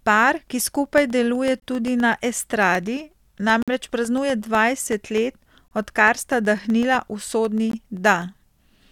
Par, ki skupaj deluje tudi na estradi, namreč praznuje dvajset let, odkar sta dahnila usodni da.